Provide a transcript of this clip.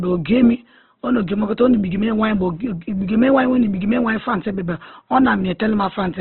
ogiye oni o ogiye me okitere or ibike me inwa in ba, ibike me inwain weni ibike me inwain famate-e o ani mie telema famate